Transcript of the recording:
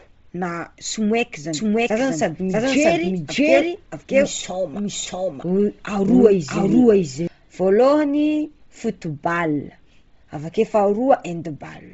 na somoaiko zany zah zany sady mijery avekeo misaoma aroa izy reo, voalohany football avakeo faharoa hand ball.